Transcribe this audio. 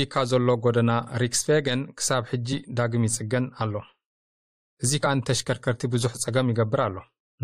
ዘሎ ጎደና ሪክስቬገን ክሳብ ሕጂ ዳግም ይጽገን ኣሎ እዚ ንተሽከርከርቲ ብዙሕ ጸገም ይገብር ኣሎ